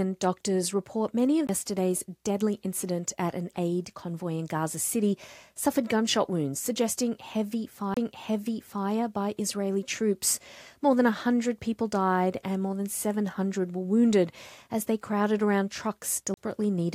doctors report many of yesterday's deadly incident at an aid convoy in Gaza City suffered gunshot wounds, suggesting heavy fire by Israeli troops. More than 100 people died and more than 700 were wounded as they crowded around trucks desperately needed